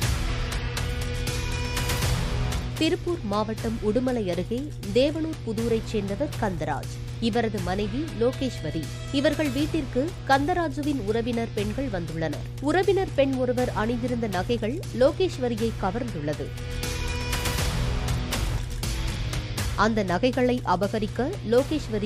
திருப்பூர் மாவட்டம் உடுமலை அருகே தேவனூர் புதூரைச் சேர்ந்தவர் கந்தராஜ் இவரது மனைவி லோகேஸ்வரி இவர்கள் வீட்டிற்கு கந்தராஜுவின் உறவினர் பெண்கள் வந்துள்ளனர் உறவினர் பெண் ஒருவர் அணிந்திருந்த நகைகள் லோகேஸ்வரியை கவர்ந்துள்ளது அந்த நகைகளை அபகரிக்க லோகேஸ்வரி